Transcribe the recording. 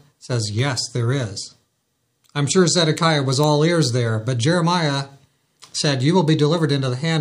says, Yes, there is. I'm sure Zedekiah was all ears there, but Jeremiah said, You will be delivered into the hand